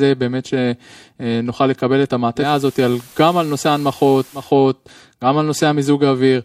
באמת שנוכל לקבל את המעטפת המלאה הזאת, גם על נושא ההנמכות, גם על נושא המיזוג האוויר,